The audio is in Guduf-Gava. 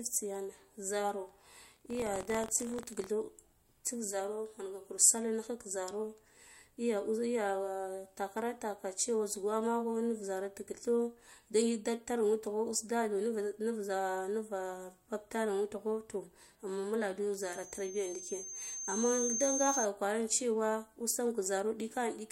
tsiftsir yame zaro ya de tsif ko dik dho tsif zaro mange kur salleh nighala azaro hya ya fakhare take cewa gugwa makho nuva zso tik dho nda ngik dad tar in wit gho to da mbuladu zara tarbiya ndiken amme da nga kwara kha cewa usam ku zara ndike